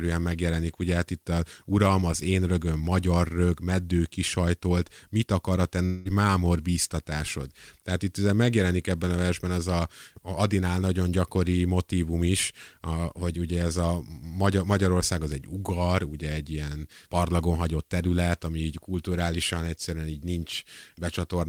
megjelenik. Ugye hát itt a uram, az én rögöm, magyar rög, meddő kisajtolt, mit akar a te nagy mámor bíztatásod? Tehát itt ugye megjelenik ebben a versben az a, a Adinál nagyon gyakori motívum is, a, hogy ugye ez a Magyar, Magyarország az egy ugar, ugye egy ilyen parlagon hagyott terület, ami így kulturálisan egyszerűen így nincs becsatornázva